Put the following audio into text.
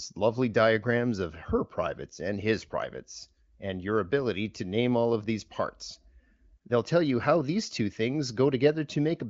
lovely diagrams of her privates and his privates, and your ability to name all of these parts. They'll tell you how these two things go together to make a